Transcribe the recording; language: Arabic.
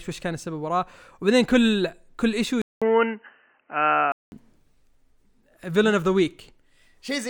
ايش وش كان السبب وراه وبعدين كل كل ايشو يكون فيلن اوف ذا ويك شيء زي